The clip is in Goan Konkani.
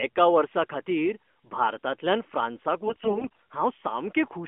एका वर्साखातीर भारतांतल्यान फ्रांसाक वचूंक हांव सामकें खूश